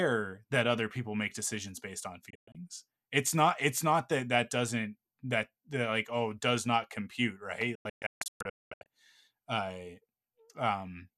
that other people make decisions based on feelings. It's not it's not that that doesn't that, that like oh does not compute right like that sort of a, a um